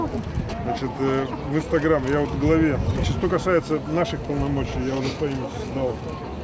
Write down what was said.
Значит, э, в Инстаграм, я вот в голове. Значит, что касается наших полномочий, я уже своим дал э,